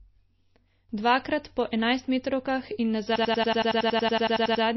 Dvakrat po enajstmetrovkah in nazadnje